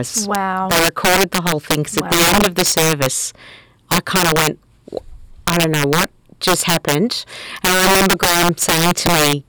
Wow. They recorded the whole thing because wow. at the end of the service, I kind of went, I don't know what just happened. And I remember Graham saying to me,